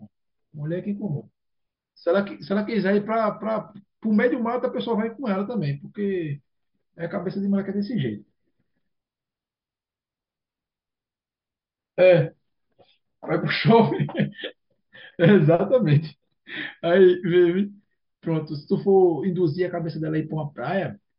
Mulher é que comanda. Se ela, qui- se ela quiser ir para pro meio do mato, a pessoa vai com ela também, porque é a cabeça de mulher que é desse jeito. É, Vai pro show. Exatamente. Aí, baby. Pronto, se tu for induzir a cabeça dela aí pra uma praia,